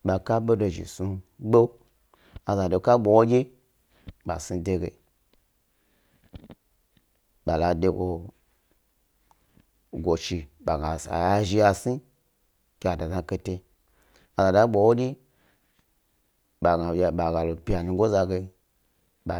b aka bedozhi snug e gbao, a zado kaba ewo dye ba sni ede ge, bala ede go shi ba gna a gazhi asni ke a dazni kate, a zado babwa ewo dye, bag a vi nyigoza ge, ba